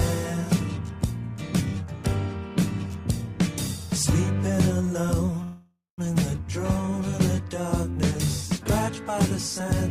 Sleeping alone in the drone of the darkness, scratched by the sand